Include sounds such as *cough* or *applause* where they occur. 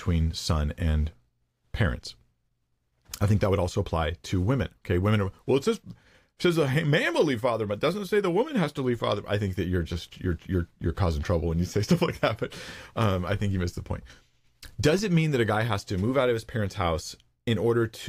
between son and parents. I think that would also apply to women. Okay, women are well. It says it says the man will leave father, but doesn't say the woman has to leave father. I think that you're just you're you're you're causing trouble when you say *laughs* stuff like that. But um, I think you missed the point. Does it mean that a guy has to move out of his parents' house in order to